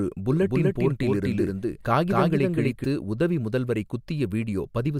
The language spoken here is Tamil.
ஒரு புல்லட்டின் போர்டில் இருந்து காகிதங்களை கிழித்து உதவி முதல்வரை குத்திய வீடியோ பதிவு